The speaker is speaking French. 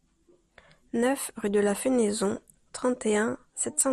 neuf rUE DE LA FENAISON, trente et un, sept cent